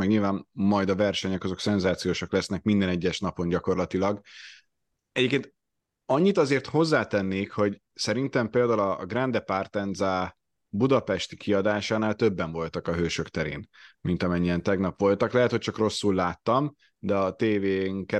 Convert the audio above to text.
meg nyilván majd a versenyek azok szenzációsak lesznek minden egyes napon gyakorlatilag. Egyébként annyit azért hozzátennék, hogy szerintem például a Grande Partenza budapesti kiadásánál többen voltak a hősök terén, mint amennyien tegnap voltak. Lehet, hogy csak rosszul láttam, de a tévén